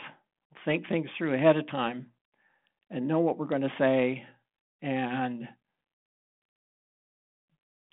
think things through ahead of time, and know what we're going to say, and